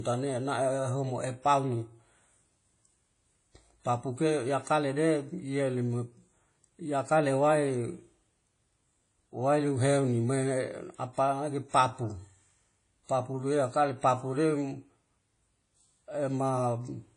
mutane nae ehomo epamu. Papuke yakalede yelemai iakela ewail wail uhemneme apa ipapu, papu due akale papu